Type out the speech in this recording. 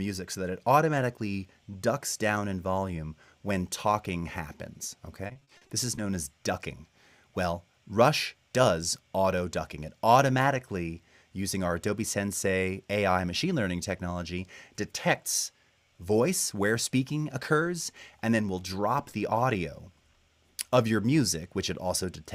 music so that it automatically ducks down in volume when talking happens, okay? This is known as ducking. Well, Rush does auto ducking. It automatically, using our Adobe Sensei AI machine learning technology, detects voice where speaking occurs, and then will drop the audio of your music, which it also